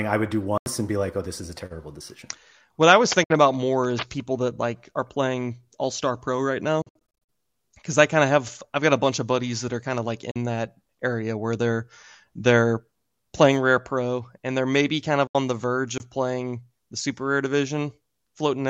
I would do once and be like, "Oh, this is a terrible decision." what I was thinking about more is people that like are playing All Star Pro right now, because I kind of have I've got a bunch of buddies that are kind of like in that area where they're they're playing Rare Pro and they're maybe kind of on the verge of playing the Super Rare division, floating